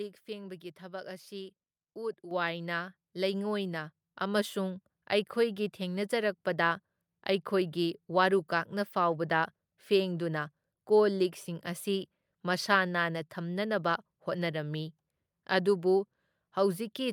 ꯂꯤꯛ ꯐꯦꯡꯕꯒꯤ ꯊꯕꯛ ꯑꯁꯤ ꯎꯠ ꯋꯥꯏꯅ ꯂꯩꯉꯣꯏꯅ ꯑꯃꯁꯨꯡ ꯑꯩꯈꯣꯏꯒꯤ ꯊꯦꯡꯅꯖꯔꯛꯄꯗ ꯑꯩꯈꯣꯏꯒꯤ ꯋꯥꯔꯨꯀꯥꯛꯅ ꯐꯥꯎꯕꯗ ꯐꯦꯡꯗꯨꯅ ꯀꯣꯜ ꯂꯤꯛꯁꯤꯡ ꯑꯁꯤ ꯃꯁꯥ ꯅꯥꯟꯅ ꯊꯝꯅꯅꯕ ꯍꯣꯠꯅꯔꯝꯃꯤ, ꯑꯗꯨꯕꯨ ꯍꯧꯖꯤꯛꯀꯤ